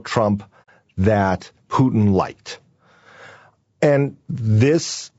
Trump that Putin liked. And this